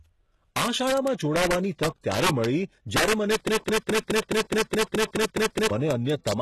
આ શાળામાં જોડાવાની તક ત્યારે મળી જ્યારે મને મને અન્ય